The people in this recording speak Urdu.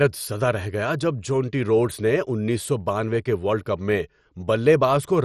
حیرت زدہ رہ گیا جب جونٹی روڈس نے انیس سو بانوے کے ورلڈ کپ میں بلے باز کو